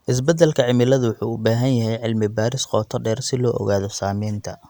Isbedelka cimilada wuxuu u baahan yahay cilmi baaris qoto dheer si loo ogaado saameynta.